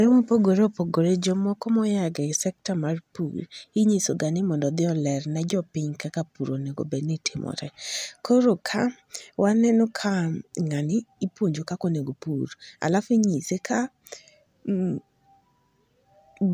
mopogore opogore, jomoko moyaga e sector mar pur, inyiso ga ni mondo odhi olerne jopiny kaka pur onego bedni timore. Koro ka , waneno ka ng'ani ipuonjo kak onego opur, alafu inyise ka um